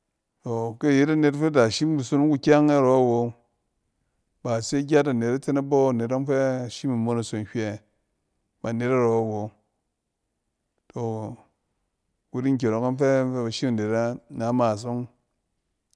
Tↄ ke yet anet fɛ da shim kusonong kukyang narↄ wo, ba ise gyat anet na tsɛ na bↄ anet ↄng fɛ a shim imonoso nhywɛ banet arↄ awo. Tↄ, kuri nkyↄrↄk ↄng fɛ ba shim di ra-na mas ↄng